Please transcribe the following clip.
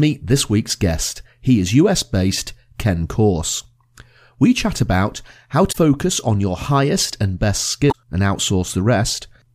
meet this week's guest. He is US based Ken Course. We chat about how to focus on your highest and best skills and outsource the rest